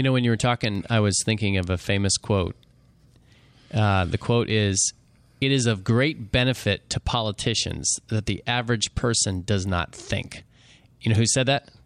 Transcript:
know, when you were talking, I was thinking of a famous quote. Uh, the quote is It is of great benefit to politicians that the average person does not think. You know who said that?